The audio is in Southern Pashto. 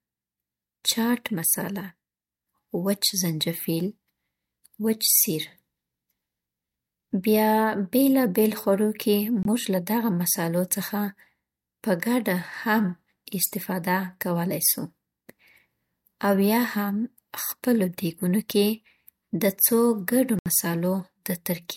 چاډ مساله، وچ زنجفیل، وچ سیر. بیا بیلا بیل خوړو کې موږ له دغه مصالو څخه په ګډه هم استفاده کولی سو. او یا هم خپلو دیګونو کې د څو ګډو مصالحو د ترکیب